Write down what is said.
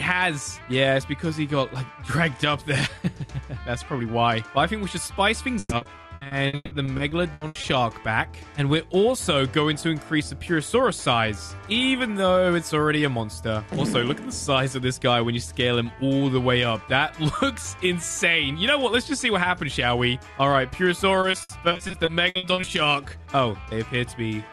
has. Yeah, it's because he got like dragged up there. That's probably why. But I think we should spice things up and get the Megalodon shark back. And we're also going to increase the Purussaurus size, even though it's already a monster. Also, look at the size of this guy when you scale him all the way up. That looks insane. You know what? Let's just see what happens, shall we? All right, Purussaurus versus the Megalodon shark. Oh, they appear to be